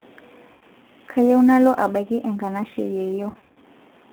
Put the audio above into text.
kayieu nalo abaiki enkanashe yieyio